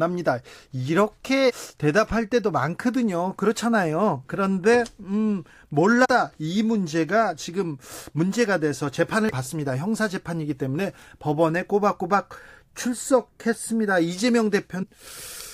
납니다. 이렇게 대답할 때도 많거든요. 그렇잖아요. 그런데 음, 몰랐다 이 문제가 지금 문제가 돼서 재판을 받습니다. 형사 재판이기 때문에 법원에 꼬박꼬박 출석했습니다. 이재명 대표는